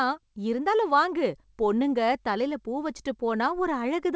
தான். இருந்தாலும் வாங்கு.பொண்ணுங்க தலைல பூ வச்சுட்டுப் போனா ஒரு அழகு